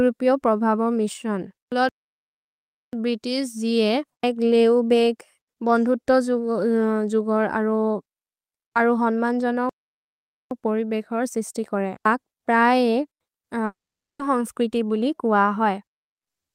एउरोपिओ प्रभव मिश्रन्। लोर्द् भ्रितिश् जे एक् लेउ बेग् बोन्धुत्तो जुगोर् अरु होन्मन्जनो पोरि बेघोर् सिस्ति कोरे। अग् प्रए ए होन्स्क्रिति बुलिक् व होइ।